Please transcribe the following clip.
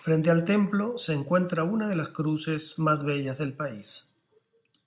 Frente al templo se encuentra una de las cruces más bellas del país.